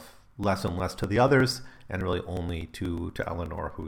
less and less to the others, and really only to to Eleanor, who's